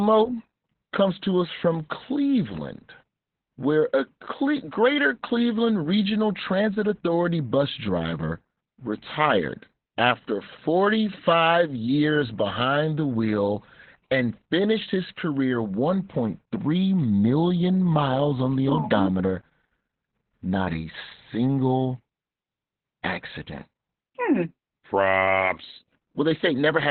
CMO comes to us from Cleveland, where a Cle- Greater Cleveland Regional Transit Authority bus driver retired after 45 years behind the wheel and finished his career 1.3 million miles on the odometer. Not a single accident. Hmm. Props. Well, they say never had